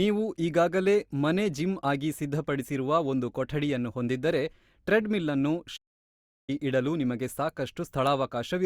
ನೀವು ಈಗಾಗಲೇ ಮನೆ ಜಿಮ್ ಆಗಿ ಸಿದ್ಧಪಡಿಸಿರುವ ಒಂದು ಕೊಠಡಿಯನ್ನು ಹೊಂದಿದ್ದರೆ, ಟ್ರೆಡ್‌ಮಿಲ್‌ನ್ನು ಇಡಲು ನಿಮಗೆ ಸಾಕಷ್ಟು ಸ್ಥಳಾವಕಾಶವಿರಬಹುದು.